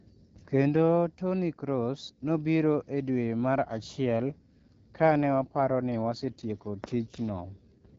Kendo Toni Kroos nobiro e dwe mar achiel ka ne waparo ni wasetieko tichno.